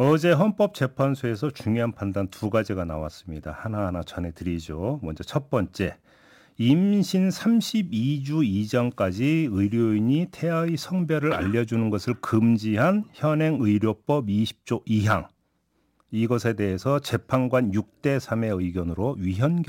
어제 헌법재판소에서 중요한 판단 두 가지가 나왔습니다. 하나하나 전해드리죠. 먼저 첫 번째, 임신 32주 이전까지 의료인이 태아의 성별을 알려주는 것을 금지한 현행 의료법 20조 2항. 이것에 대해서 재판관 6대 3의 의견으로 위헌